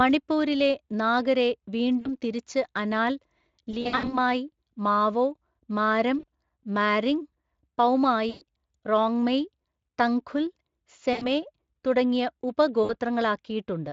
മണിപ്പൂരിലെ നാഗരെ വീണ്ടും തിരിച്ച് അനാൽ, ലിയാങ്മായി, മാവോ, മാരം, മാരിംഗ്, പൗമായി, റോങ്മെയ്, തങ്ഖുൽ, സെമെ തുടങ്ങിയ ഉപഗോത്രങ്ങളാക്കിയിട്ടുണ്ട്.